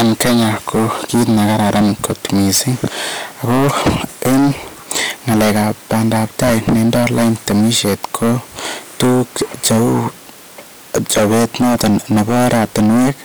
en Kenya ko kiit nekararan kot missing' ago en ng'alekab bandaptai nendo lain temisiet ko tukuk cheu chobet noton nebo oratinuek